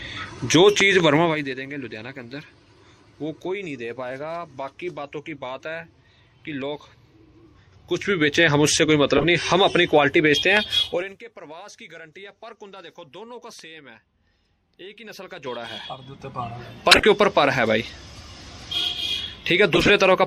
जो चीज़ वर्मा भाई दे देंगे लुधियाना के अंदर वो कोई नहीं दे पाएगा बाकी बातों की बात है कि लोग कुछ भी बेचें हम उससे कोई मतलब नहीं हम अपनी क्वालिटी बेचते हैं और इनके प्रवास की गारंटी है पर कुंदा देखो दोनों का सेम है एक ही नस्ल का जोड़ा है पर के ऊपर पर है भाई ठीक है दूसरे तरह का